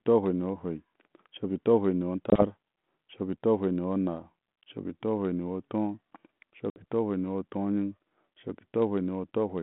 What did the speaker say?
utóóanyiŋ ni yɔ a túúráá. shɔk i utɔɔahwɛi. shɔk i utɔɔahwɛi ni yɔ anyiŋ. shɔk i utɔɔahwɛi ni yɔ ahwɛi. shɔk i utɔɔahwɛi ni yɔ a atar. shɔk i utɔɔahwɛi ni yɔ a naa. shɔk i utɔɔahwɛi ni yɔ a tó. shɔk utɔɔahwɛi ni yɔ a toó anyiŋ. shɔk i utɔɔahwɛi ni yɔ tɔrɔk.